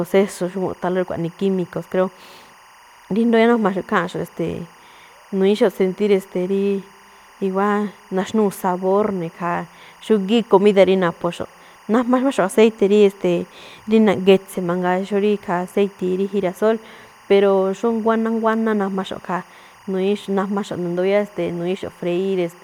proceso xó mu̱ꞌthánlóꞌ kuaꞌnii químico creo. Díjndó yáá rí na̱ju̱ma̱ꞌxo̱ꞌ kháanꞌ, e̱ste̱e̱, nu̱ñi̱íxo̱ꞌ sentir, e̱ste̱e̱, ríí i̱wa̱á naxnúu sabor ne̱ khaa, xúgíí comida rí naphoxo̱ꞌ. najma máxo̱ꞌ aceite rí, e̱ste̱e̱, rí na- getse̱ mangaa, xóo rí ikhaa séiti̱i rí girasol, pero xóo nguáná, nguáná najmaxo̱ꞌ khaa, nu̱ñi̱íxo̱ꞌ, najmaxo̱ꞌ ndo yáá nu̱ñi̱íxo̱ꞌ freír,